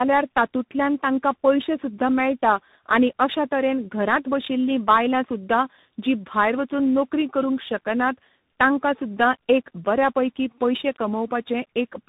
जाल्यार तातूंतल्यान तांकां पयशे सुद्दां मेळटा आनी अश्या तरेन घरांत बशिल्लीं बायलां सुद्दां जीं भायर वचून नोकरी करूंक शकनात तांकां सुद्दां एक बऱ्या पैकी पयशे कमोवपाचें एक